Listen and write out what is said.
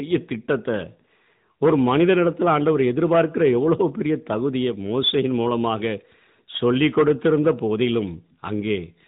பெரிய திட்டத்தை ஒரு மனிதனிடத்தில் ஆண்டவர் எதிர்பார்க்கிற எவ்வளோ பெரிய தகுதியை மோசையின் மூலமாக சொல்லி கொடுத்திருந்த போதிலும் அங்கே